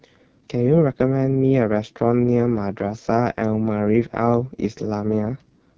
Can YOU recommend Me A Restaurant near Madrasah Al Maarif Al Islamiah